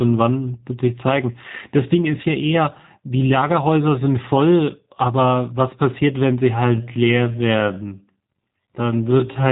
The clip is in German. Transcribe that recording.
und wann, wird sich zeigen. Das Ding ist ja eher, die Lagerhäuser sind voll aber was passiert, wenn sie halt leer werden? Dann wird